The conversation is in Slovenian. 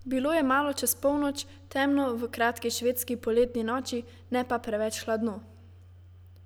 Bilo je malo čez polnoč, temno v kratki švedski poletni noči, ne pa preveč hladno.